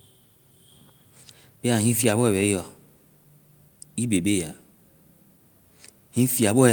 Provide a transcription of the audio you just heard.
Bɛma hiŋi fiabɔɛ bɛ ii yɔ, ii bebe ya. Hiŋi fiabɔɛ